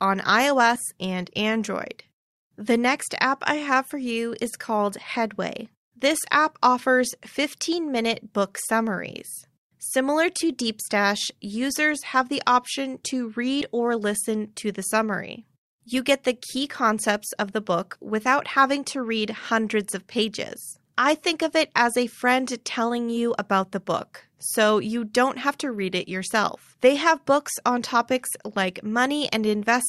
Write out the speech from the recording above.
on iOS and Android. The next app I have for you is called Headway. This app offers 15 minute book summaries. Similar to Deep Stash, users have the option to read or listen to the summary. You get the key concepts of the book without having to read hundreds of pages. I think of it as a friend telling you about the book, so you don't have to read it yourself. They have books on topics like money and investing,